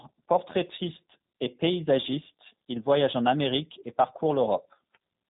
portraitiste et paysagiste, il voyage en Amérique et parcourt l'Europe.